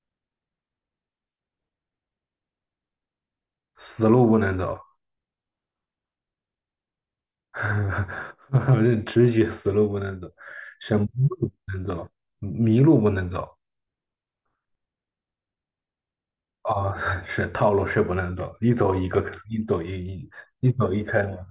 死路不能走。这直觉死路不能走，什么路不能走，迷路不能走啊、是套路是不能走，一走一个，一走一一一走一开我